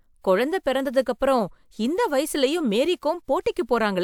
குழந்தை பிறந்ததுக்கு அப்புறம் இந்த வயசுலயும் மேரி கோம் போட்டிக்கு போறாங்களே!